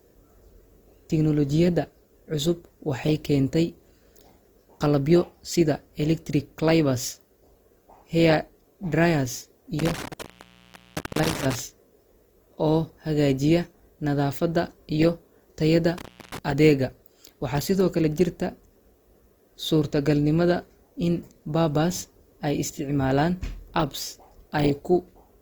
Tignoolajiyada cusub waxay keentey qalabyo sida electric clippers, hair dryers, iyo oo hagaajiya nadaafadda iyo tayada adeegga. Waxaa sidoo kale jirta suurtagalnimada in barbers ay isticmaalaan apps ay ku